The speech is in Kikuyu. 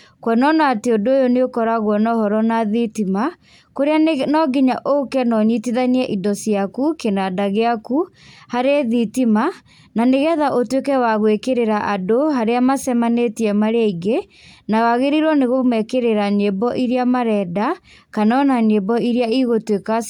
kuonona atĩ ũndũ ũyũ nĩukoragwo nohoro na thitima, kũrĩa nĩge nonginya ũke nonyitithanie indo ciaku, kĩnanda gĩaku, harĩ thitima, nanĩgetha ũtwĩke wa gwĩkĩrĩra andũ harĩa macemanĩtie marĩ aingĩ, nawagĩrĩirwo nĩkũmekĩrĩra nyĩmbo iria marenda, kanona nyĩmbo iria igũtwĩka